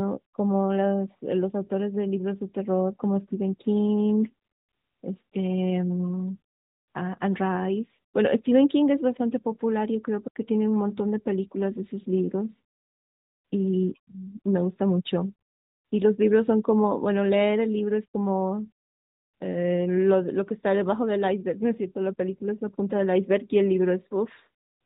como las, los autores de libros de terror como Stephen King, este... mm, ah, and Rise. Bueno, Stephen King es bastante popular, yo creo, porque tiene un montón de películas de sus libros y me gusta mucho. Y los libros son como, bueno, leer el libro es como eh, lo, lo que está debajo del iceberg, ¿no es cierto? La película es la punta del iceberg y el libro es, uff,